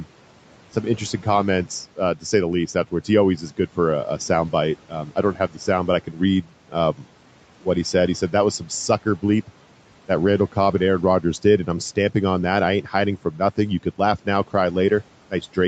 some interesting comments, uh, to say the least. Afterwards, he always is good for a, a soundbite. Um, I don't have the sound, but I can read um, what he said. He said that was some sucker bleep that Randall Cobb and Aaron Rodgers did, and I'm stamping on that. I ain't hiding from nothing. You could laugh now, cry later. Nice Drake